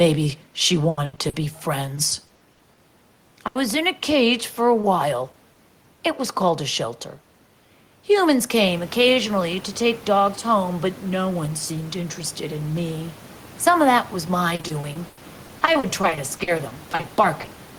maybe she wanted to be friends. I was in a cage for a while. It was called a shelter. Humans came occasionally to take dogs home, but no one seemed interested in me. Some of that was my doing. I would try to scare them by barking,